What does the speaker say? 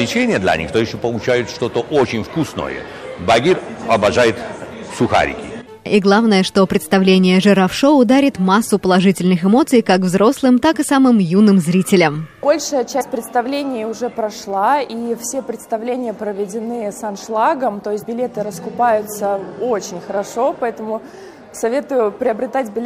развлечение для них, то еще получают что-то очень вкусное. Багир обожает сухарики. И главное, что представление «Жираф-шоу» дарит массу положительных эмоций как взрослым, так и самым юным зрителям. Большая часть представлений уже прошла, и все представления проведены с аншлагом, то есть билеты раскупаются очень хорошо, поэтому Советую приобретать